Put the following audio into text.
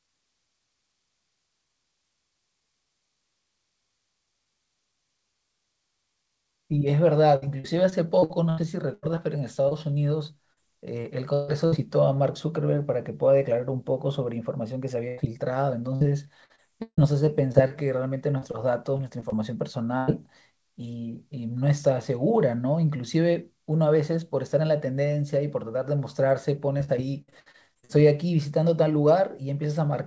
Y es verdad, inclusive hace poco, no sé si recuerdas, pero en Estados Unidos eh, el Congreso citó a Mark Zuckerberg para que pueda declarar un poco sobre información que se había filtrado. Entonces, eso nos hace pensar que realmente nuestros datos, nuestra información personal y, y no está segura, ¿no? Inclusive uno a veces por estar en la tendencia y por tratar de mostrarse, pones ahí estoy aquí visitando tal lugar y empiezas a marcar